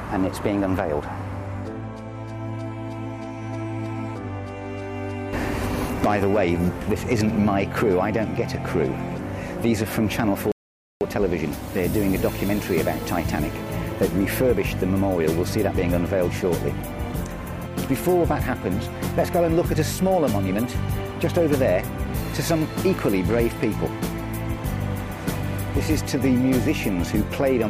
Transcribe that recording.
and it's being unveiled. By the way, this isn't my crew, I don't get a crew. These are from Channel 4 television. They're doing a documentary about Titanic. They've refurbished the memorial, we'll see that being unveiled shortly. Before that happens, let's go and look at a smaller monument just over there to some equally brave people. This is to the musicians who played on